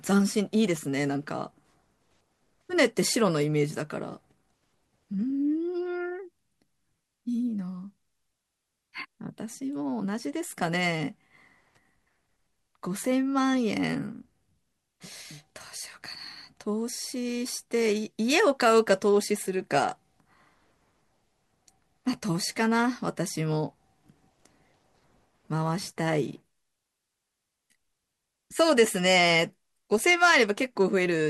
斬新、いいですね、なんか。船って白のイメージだから。うーん、いいな。私も同じですかね。5000万円、どうしようかな。投資して、い家を買うか投資するか。まあ、投資かな。私も回したい。そうですね。5000万あれば結構増える